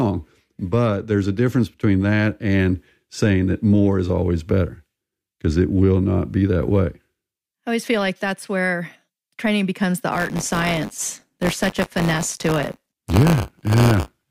wrong. But there's a difference between that and saying that more is always better because it will not be that way. I always feel like that's where training becomes the art and science. There's such a finesse to it. Yeah, yeah,